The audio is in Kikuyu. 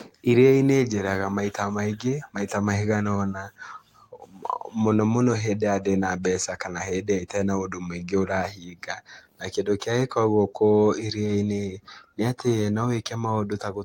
Iria-inĩ njeraga maita maingĩ, maita maiga ũna. Mũno mũno hĩndĩ ĩrĩa ndĩna mbeca, kana hĩndĩ ĩrĩa itarĩ na ũndũ mũingĩ ũrahinga. Na kĩndũ kĩrĩa gĩkoragwo kũu iria-inĩ, nĩ atĩ no wĩke maũndũ ta